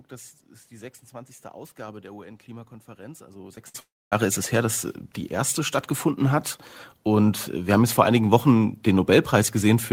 guckt, das ist die 26. Ausgabe der UN-Klimakonferenz, also 26 Jahre ist es her, dass die erste stattgefunden hat. Und wir haben jetzt vor einigen Wochen den Nobelpreis gesehen für